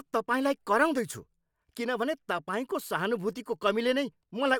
तपाईँलाई कराउँदै छु किनभने तपाईँको सहानुभूतिको कमीले नै मलाई